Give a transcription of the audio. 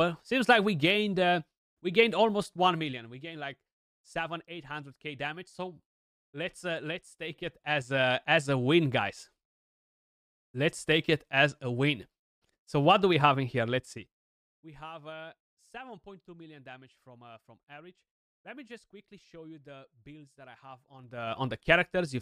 But seems like we gained uh, we gained almost one million. We gained like seven, eight hundred k damage. So let's uh, let's take it as a as a win, guys. Let's take it as a win. So what do we have in here? Let's see. We have uh, 7.2 million damage from uh, from average. Let me just quickly show you the builds that I have on the on the characters. You've